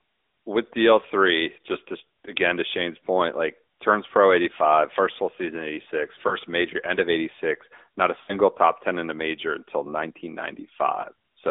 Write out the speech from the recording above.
with DL three, just to, again to Shane's point, like turns pro 85 first full season 86 first major end of 86 not a single top 10 in a major until 1995